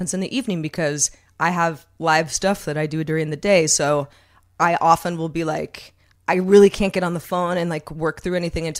in the evening because I have live stuff that I do during the day. So I often will be like, I really can't get on the phone and like work through anything until